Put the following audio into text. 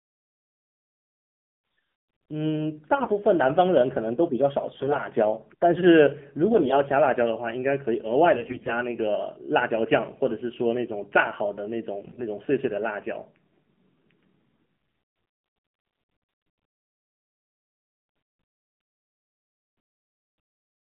嗯，大部分南方人可能都比较少吃辣椒，但是如果你要加辣椒的话，应该可以额外的去加那个辣椒酱，或者是说那种炸好的那种那种碎碎的辣椒。